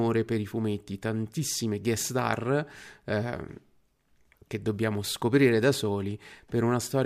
per i fumetti. Tantissime guest star eh, che dobbiamo scoprire da soli per una storia